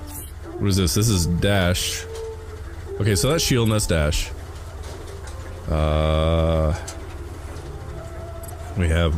What is this? This is dash. Okay, so that's shield and that's dash. Uh, we have,